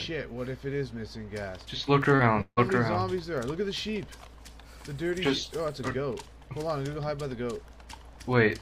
Shit, what if it is missing gas? Just look around. Look, look around. zombies there. Look at the sheep. The dirty. Just, oh, it's a goat. Hold on, I'm gonna go hide by the goat. Wait,